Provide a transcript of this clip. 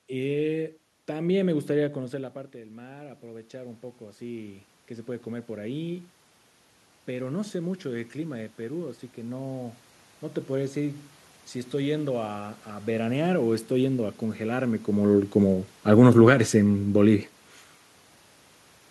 Eh, también me gustaría conocer la parte del mar, aprovechar un poco así que se puede comer por ahí, pero no sé mucho del clima de Perú, así que no, no te puedo decir si estoy yendo a, a veranear o estoy yendo a congelarme como, como algunos lugares en Bolivia.